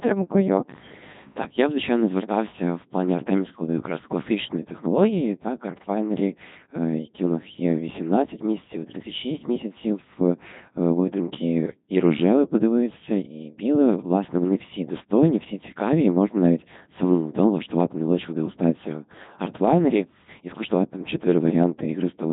витримкою. Так, я б звичайно звертався в плані Артемівського до якраз класичної технології, так, артвайнері, які у них є 18 місяців, 36 місяців е, витримки, і рожеве подивився, і біле. Власне, вони всі достойні, всі цікаві, і можна навіть самому вдома влаштувати невеличку дегустацію артвайнері і скуштувати там 4 варіанти ігри